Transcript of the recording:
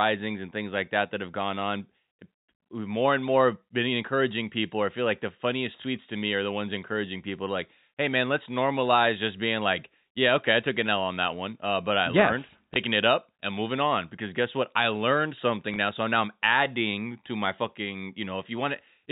uprisings and things like that that have gone on, we've more and more been encouraging people, or I feel like the funniest tweets to me are the ones encouraging people to, like, hey, man, let's normalize just being like, yeah, okay, I took an L on that one, uh, but I yes. learned picking it up and moving on because guess what? I learned something now, so now I'm adding to my fucking. You know, if you want to,